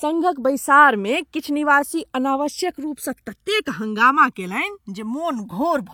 सङ्घक बैसाड़मे किछु निवासी अनावश्यक रूपसँ ततेक हँगामा कैलनि जे मोन घोर